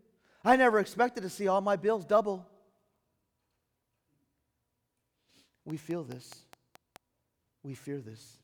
I never expected to see all my bills double. We feel this. We fear this.